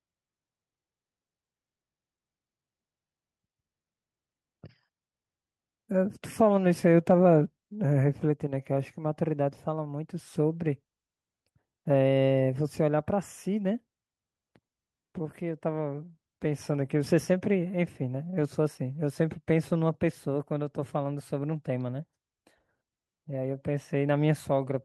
Eu tô falando isso aí, eu tava eh, refletindo aqui. Eu acho que maturidade fala muito sobre eh, você olhar para si, né? Porque eu tava pensando aqui, você sempre, enfim, né? Eu sou assim, eu sempre penso numa pessoa quando eu tô falando sobre um tema, né? E aí eu pensei na minha sogra,